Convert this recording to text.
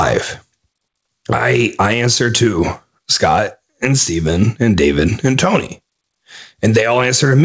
five I I answer to Scott and Stephen and David and Tony, and they all answer to